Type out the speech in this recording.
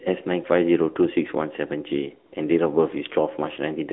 S nine five Zero two six one seven J and Date of birth IS twelve March nineteen